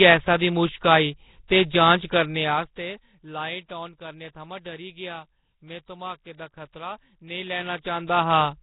गैसा दी मुश्क आई ते जांच करने आस्तै लाइट आन करने थमां डरी गेआ। में धमाके दा खतरा नेईं लैना चांह्‌दा हा।